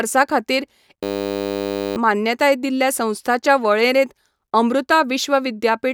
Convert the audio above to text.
वर्सा खातीर मान्यताय दिल्ल्या संस्थांच्या वळेरेंत अमृता विश्व विद्यापीठ